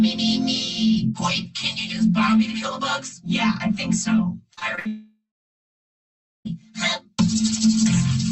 mini-me. Wait, can you use Bomby to kill the bugs? Yeah, I think so. Fiery Okay,